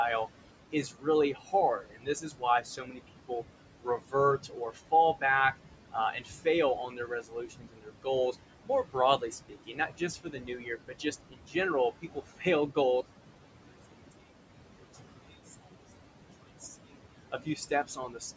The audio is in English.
is really hard. And this is why so many people revert or fall back uh, and fail on their resolutions and their goals, more broadly speaking, not just for the new year, but just in general. People fail goals because they take two big steps. You know, they try and skip a few steps on the